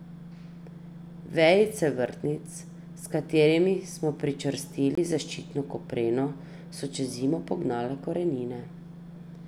Vejice vrtnic, s katerimi smo pričvrstili zaščitno kopreno, so čez zimo pognale korenine.